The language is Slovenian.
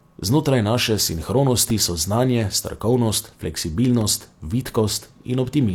Znotraj naše sinhronosti so znanje, strokovnost, fleksibilnost, vitkost in optimizem.